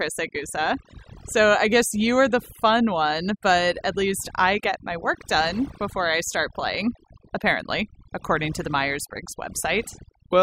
Chris Egusa. So I guess you are the fun one, but at least I get my work done before I start playing, apparently, according to the Myers Briggs website.